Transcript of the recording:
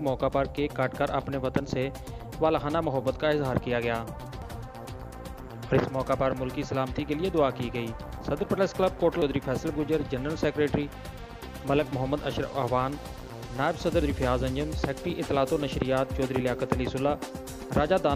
मौका पर केक काट कर अपने वतन से वालहाना मोहब्बत का इजहार किया गया और इस मौका पर मुल्की सलामती के लिए दुआ की गई सदर press club Kotla Chaudhry Faisal Gujjar general secretary Malik Mohammad Ashraf Awan नायब सदर चौधरी फयाज अंजम सेक्रटरी इतलात नशरियात चौधरी लियाकत अली सुल्ला राजा